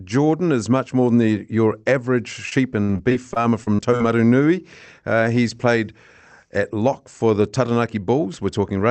Jordan is much more than the, your average sheep and beef farmer from Taumarunui. Uh, he's played at lock for the Taranaki Bulls, we're talking